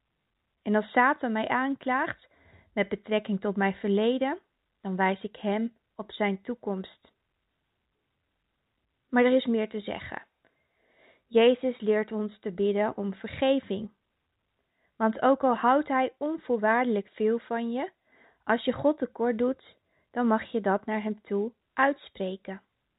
En als Satan mij aanklaagt met betrekking tot mijn verleden, dan wijs ik Hem op Zijn toekomst. Maar er is meer te zeggen. Jezus leert ons te bidden om vergeving want ook al houdt Hij onvoorwaardelijk veel van je, als je God tekort doet, dan mag je dat naar Hem toe uitspreken.